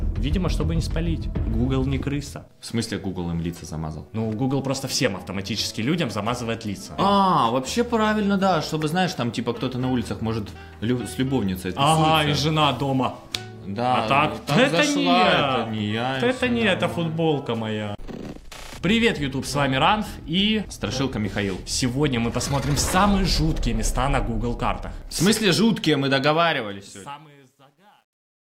видимо, чтобы не спалить. Google не крыса. В смысле, Google им лица замазал? Ну, Google просто всем автоматически людям замазывает лица. А, вообще правильно, да, чтобы, знаешь, там, типа, кто-то на улицах может лю- с любовницей Ага, и жена дома. Да, а так, там это зашла, не я. это не я. Это не, это футболка моя. Привет, YouTube, с вами Ранф и... Страшилка Михаил. Сегодня мы посмотрим самые жуткие места на Google картах. В смысле жуткие? Мы договаривались сегодня. Самые загадочные.